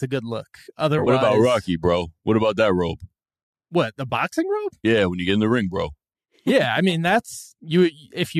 a good look. Otherwise, what about Rocky, bro? What about that robe? What the boxing robe? Yeah, when you get in the ring, bro. yeah, I mean that's you. If